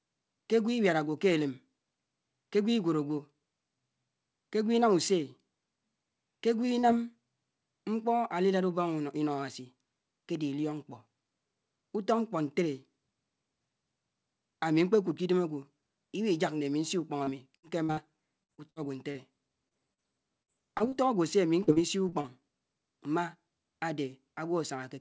ké ágwò ibiád ágwò kè edem, ke ágwò igwòd ágwò, kè ágwò inám ùse, kè ágwò inám mkpò si edidàdà ubóng inó awasi kè ádè idiòk mkpò, utó mkpò ntèdè ámi mkpè kùd k’idem ágwò, ibihè ják nè ámi nsió ukpoñ ámi nke man utó ágwò ntèdè utó ágwò sé ámi nkémi sió ukpõn maa ádè ágwò ásáñákè